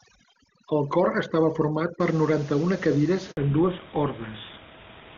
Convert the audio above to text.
El cor estava format per noranta-una cadires en dues ordes.